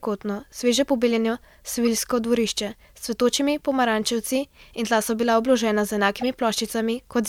štirikotno, sveže pobeljeno seviljsko dvorišče s cvetočimi pomarančevci in tla so bila obložena z enakimi ploščicami kot